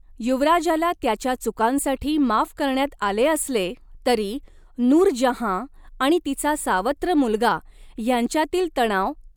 युवराजाला त्याच्या चुकांसाठी माफ करण्यात आले असले तरी, नूरजहाँ आणि तिचा सावत्र मुलगा ह्यांच्यातील तणाव